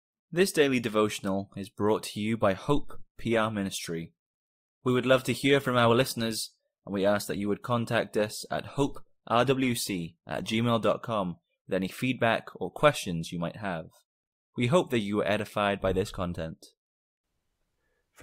This daily devotional is brought to you by Hope PR Ministry. We would love to hear from our listeners, and we ask that you would contact us at hoperwc at gmail.com with any feedback or questions you might have. We hope that you were edified by this content. For